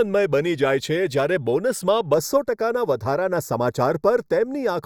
આનંદમય બની જાય છે જ્યારે બોનસમાં બસો ટકાના વધારાના સમાચાર પર તેમની